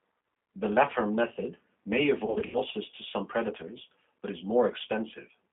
The latter method may avoid losses to some predators, but is more expensive.